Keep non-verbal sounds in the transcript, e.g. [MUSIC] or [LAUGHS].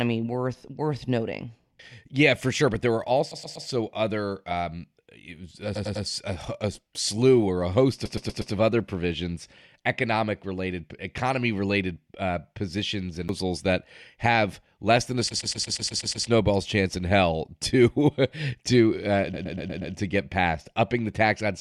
worth, worth noting. Yeah, for sure. But there were also other um, a, a, a, slew or a host of other provisions, economic related, economy related uh, positions and, proposals that have less than a snowball's chance in hell to [LAUGHS] to uh, to get passed. Upping the tax on